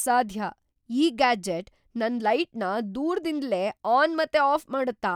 ಅಸಾದ್ಯ! ಈ ಗ್ಯಾಜೆಟ್ ನನ್ ಲೈಟ್ನ ದೂರ್ದಿಂದಲೇ ಆನ್ ಮತ್ ಆಫ್ ಮಾಡುತ್ತ?